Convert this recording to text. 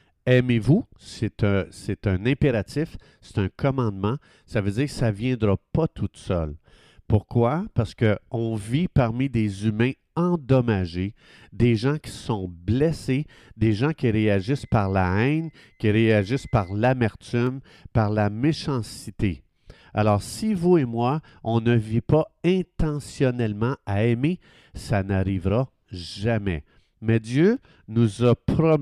aimez-vous, c'est un, un impératif, c'est un commandement, ça veut dire que ça ne viendra pas tout seul. Pourquoi? Parce qu'on vit parmi des humains endommagés, des gens qui sont blessés, des gens qui réagissent par la haine, qui réagissent par l'amertume, par la méchanceté. Alors si vous et moi, on ne vit pas intentionnellement à aimer, ça n'arrivera jamais. Mais Dieu nous a promis